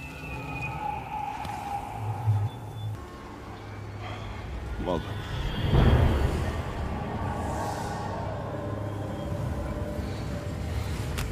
olmalı.